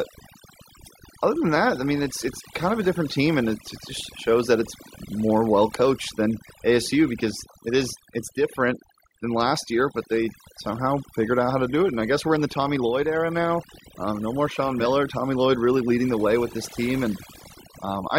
other than that, I mean, it's it's kind of a different team, and it, it just shows that it's more well coached than ASU because it is it's different than last year, but they somehow figured out how to do it. And I guess we're in the Tommy Lloyd era now. Um, no more Sean Miller. Tommy Lloyd really leading the way with this team, and um, I